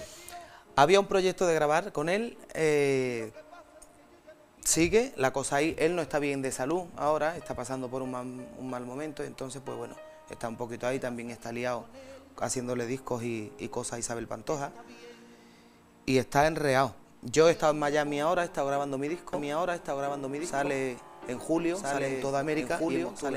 Había un proyecto de grabar con él. Eh, sigue la cosa ahí. Él no está bien de salud ahora, está pasando por un mal, momento. Entonces, pues bueno, está un poquito ahí. También está liado haciéndole discos y, y cosas a Isabel Pantoja. Y está enreado. Yo he estado en Miami ahora, he estado grabando mi disco. Sale en julio, sale en toda América y en octubre